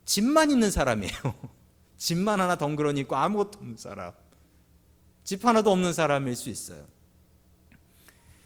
집만 있는 사람이에요. 집만 하나 덩그러니 있고 아무것도 없는 사람. 집 하나도 없는 사람일 수 있어요.